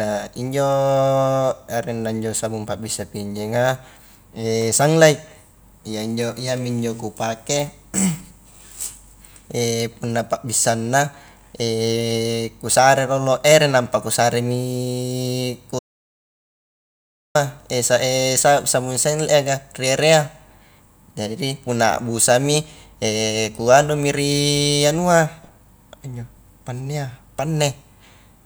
nah injo anrenna sabung pabbisa pinjenga, sanglait, iyanjo iyami injo kupake, punna pa bissanna kusare rolo ere nampa kusaremi anua, sa sabung sanglait a ka ri erea, jari punna busami, kuanumi ri anua, apanj pannea, panne.